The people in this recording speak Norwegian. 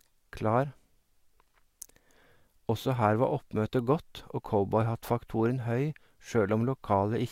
Også her var oppmøtet godt og cowboyhattfaktoren høy sjølv om lokalet